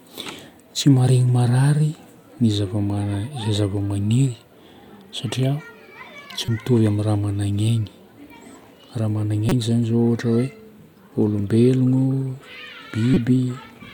Tsy maharegny marary ny zavamana- ilay zavamaniry satria tsy mitovy amin'ny raha magnana aigna. Raha magnana aigna zagny zao ohatra hoe olombelogno, biby,